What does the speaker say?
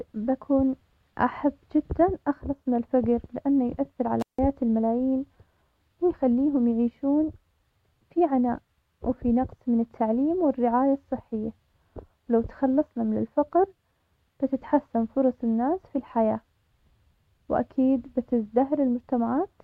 بكون أحب جدا أخلص من الفقر, لأنه يأثر على حياة الملايين ويخليهم يعيشون في عناء, وفي نقص من التعليم والرعاية الصحية, لو تخلصنا من الفقر بتتحسن فرص الناس في الحياة, وأكيد بتزدهر المجتمعات